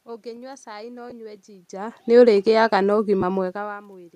Ũngĩnyua cai na ũnyue njinja, nĩ ũrĩgĩaga na ũgima mwega wa mwĩrĩ.